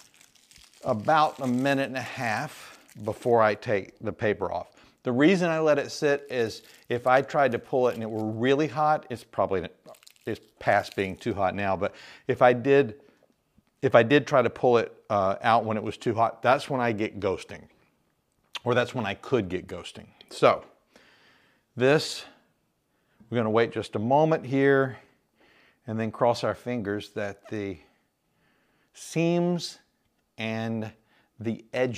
about a minute and a half before I take the paper off. The reason I let it sit is if I tried to pull it and it were really hot, it's probably it's past being too hot now, but if I did if I did try to pull it uh, out when it was too hot, that's when I get ghosting, or that's when I could get ghosting. So this, we're gonna wait just a moment here and then cross our fingers that the seams and the